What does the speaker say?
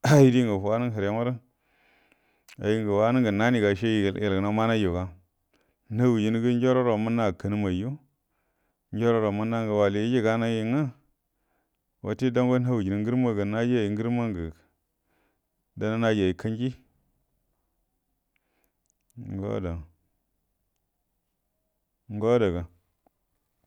aydəngə wanə həre marə ay ngə wanəngə nanienga ace yelgə manay yuga nahunjəngə njaroro mənna kənəmayyu, njaroro mənna ngə walie yəjagana ngwə wate dau go nahujin gə ngərəmma dau a naji, ay ngərəm, naji ay kənji ngo ada, ngo adagu